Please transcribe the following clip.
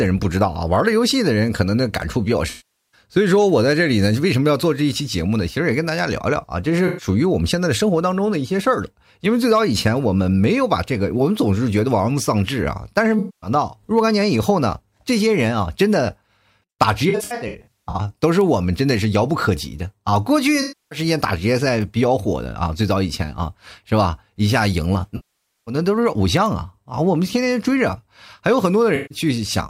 的人不知道啊，玩了游戏的人可能那感触比较所以说我在这里呢，为什么要做这一期节目呢？其实也跟大家聊聊啊，这是属于我们现在的生活当中的一些事儿了。因为最早以前我们没有把这个，我们总是觉得玩物丧志啊，但是没到若干年以后呢，这些人啊，真的打职业赛的人啊，都是我们真的是遥不可及的啊。过去时间打职业赛比较火的啊，最早以前啊，是吧？一下赢了，那那都是偶像啊。啊，我们天天追着，还有很多的去想